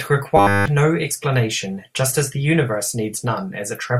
required no explanation, just as the universe needs none as it